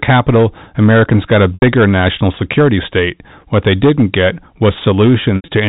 Capitol, Americans got a bigger national security state. What they didn't get was solutions to